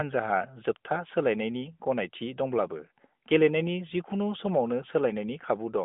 हान्जाहा जोब्था सोलायनायनि गनायथि दंब्लाबो गेलेनायनि जिखुनु समावनो सोलायनायनि खाबु दं।